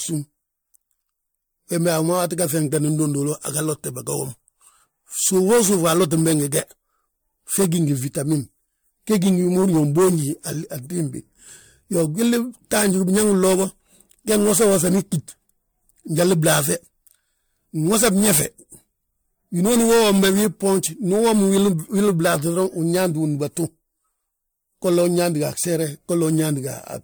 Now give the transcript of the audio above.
súm. Wembe, a wi ma wi atiga ŧeŋtena nduduulu aga lotte baga wom. Suufo suufi alotin be ngi ge, fe gí ngi fitamin, ge gí ngi wi ma húri yaa wi boonji a lit, antimbi. Iyoo, gwili gtaaj biñaŋ nloobo, ge wosa wosani ggít, njali blaaŧe, nwosa bñefe. Winooni we womin be wii bboonj, ndu uwomi wili blaaŧi doroŋ, wi nyaanti wi, windúbatu. Golla nyaanti ga a gseere, golla unyaanti ga a